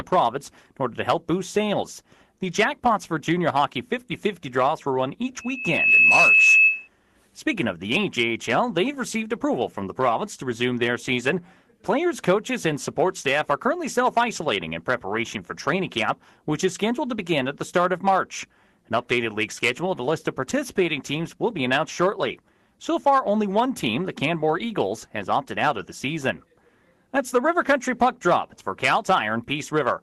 province in order to help boost sales. The jackpots for junior hockey 50 50 draws were run each weekend in March. Speaking of the AJHL, they've received approval from the province to resume their season. Players, coaches, and support staff are currently self isolating in preparation for training camp, which is scheduled to begin at the start of March. An updated league schedule and a list of participating teams will be announced shortly. So far, only one team, the Canmore Eagles, has opted out of the season. That's the River Country Puck Drop. It's for Kal Tire and Peace River.